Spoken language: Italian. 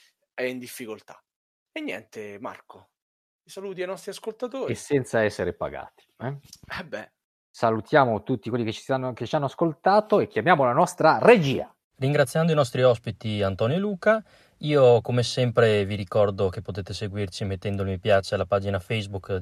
è in difficoltà. E niente, Marco, saluti ai nostri ascoltatori. E senza essere pagati. Eh? Eh beh. Salutiamo tutti quelli che ci, stanno, che ci hanno ascoltato e chiamiamo la nostra regia. Ringraziando i nostri ospiti Antonio e Luca, io come sempre vi ricordo che potete seguirci mettendo il mi piace alla pagina Facebook di